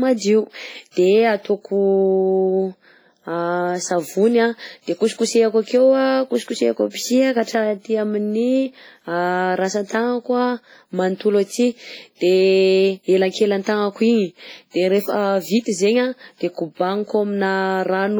madio de ataoko savony a, de kosikosehako akeo kosikosehako aby sy ka atraty amin'ny rantsan-tagnako manontolo aty, de elankelan-tagnako igny, de rehefa vita zegny de kobagniko amina rano